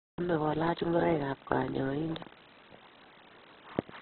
Chamei kolach ngoroik ab kanyaindet